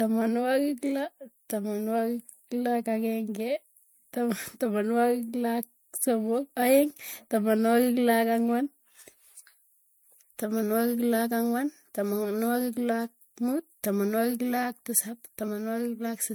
Tamanwagik loo, tamanwagik loo ak agenge, tamanwagik loo ak aeng, tamanwagik loo ak somok, tamanwagik loo ak ang; wan. tamanwagik loo ak mut. tamanwagik loo ak tamanwagik loo ak tisap, tamanwagik loo ak